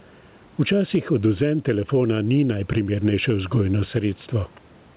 Včasih odvzem telefona ni najprimernejše vzgojno sredstvo.